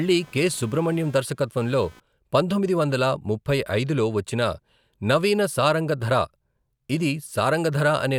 మళ్ళీ కె. సుబ్రమణ్యం దర్శకత్వంలో పంతొమ్మిది వందల ముప్పై ఐదులో వచ్చిన నవీన సారంగధర, ఇది సారంగధర అనే